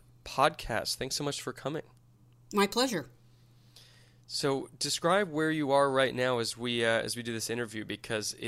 podcast. Thanks so much for coming. My pleasure. So, describe where you are right now as we uh, as we do this interview, because it